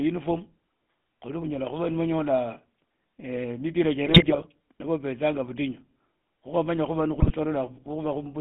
tsi uniform khuli ni banyala khuba ni banyola mipira chene echo nib wo bubenzanga budinyu khu khwamanya ni khuba khusolola khusolola